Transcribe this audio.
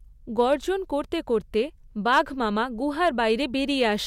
গর্জন করতে করতে বাঘমামা গুহার বাইরে বেরিয়ে